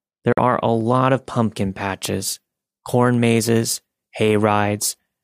there are a lot of pumpkin patches, corn mazes, hay rides,